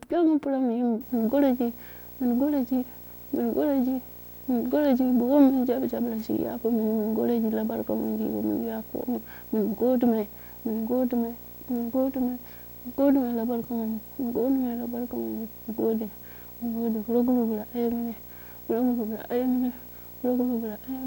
jang mu pira mam, min goroji, mun goroji, mun goroji mun goroji, bo waimi min jaba shi yape mini, la barka monji, mun goroji ku yape mini, mu gidimai, min godimai, min godimai, min godimu lu barka mamai, min godimai la barka mamai, mu gode, mu gode proguru bila ayemuni, proguru bnu aye muni proguru bila aye